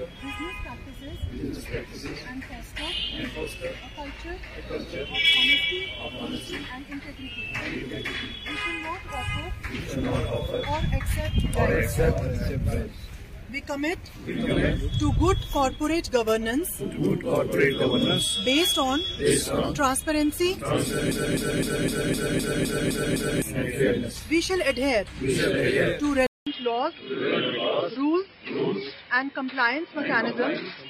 business practices, and foster, a culture, of, honesty, and integrity. And integrity. We shall not offer or accept Or accept we commit, we commit to good corporate governance, good corporate governance based on, based on transparency, transparency and fairness. We shall adhere, we shall adhere to relevant laws, relevant laws rules, rules, and compliance and mechanisms